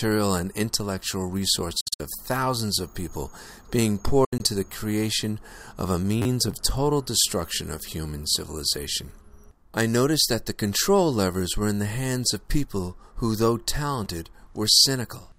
material and intellectual resources of thousands of people being poured into the creation of a means of total destruction of human civilization. I noticed that the control levers were in the hands of people who, though talented, were cynical.